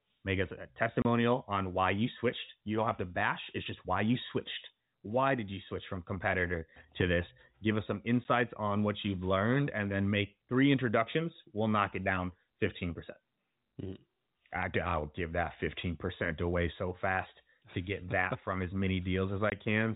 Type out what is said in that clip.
make us a testimonial on why you switched, you don't have to bash. It's just why you switched. Why did you switch from competitor to this? Give us some insights on what you've learned and then make three introductions. We'll knock it down 15%. percent mm hmm I, I'll give that 15% away so fast to get that from as many deals as I can.